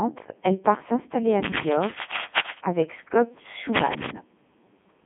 elle part s'installer à New York avec Scott Schumann.